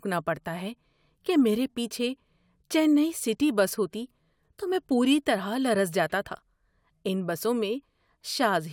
رکنا پڑتا کہ میرے پیچھے چنئی سٹی بس ہوتی تو میں پوری طرح لرز جاتا تھا۔ ان بسوں میں شاذ